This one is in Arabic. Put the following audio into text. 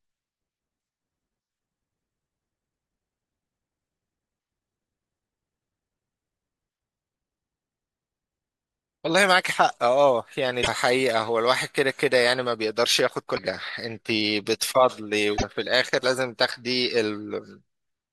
والله معاك حق اه يعني حقيقة هو الواحد كده كده يعني ما بيقدرش ياخد كل حاجة انتي بتفضلي الاخر لازم تاخدي ال-